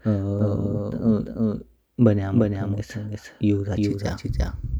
बनयामो तांगस यूज हाचिज्या।